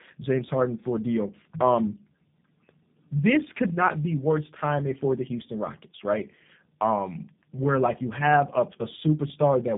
James Harden for a deal. Um, this could not be worse timing for the Houston Rockets, right? Um, where like you have a, a superstar that